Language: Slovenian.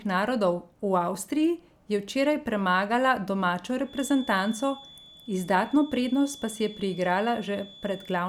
narodov v Avstriji je včeraj premagala domačo reprezentanco, izdatno prednost pa si je priigrala že pred